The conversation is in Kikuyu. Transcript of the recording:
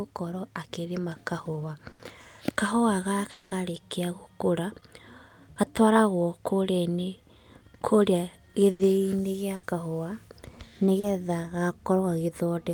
gũkorwo akĩrĩma kahũa. Kahũa gaka karĩkia gũkũra gatwaragũo kũrĩa-inĩ, kũrĩa gĩthĩi-inĩ gĩa kahũa nĩgetha gakorwo gagĩthondekwo,